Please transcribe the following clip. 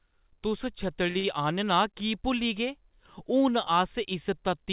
तुस छत्तड़ी आह्‌नना की भुल्ली गे ? हून अस इस तत्ती